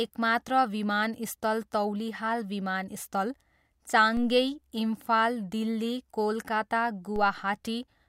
एकमात्र विमानस्थल तौलिहाल विमानस्थल, चाङगेई, इम्फाल, दिल्ली, कोलकाता, गुवाहाटी